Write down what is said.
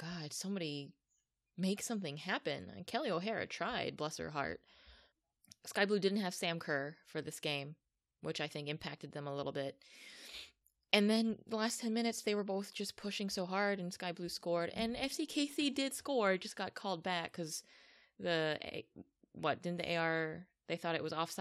God, somebody make something happen. And Kelly O'Hara tried, bless her heart. Sky Blue didn't have Sam Kerr for this game, which I think impacted them a little bit. And then the last 10 minutes, they were both just pushing so hard, and Sky Blue scored. And FCKC did score, just got called back because the, what, didn't the AR, they thought it was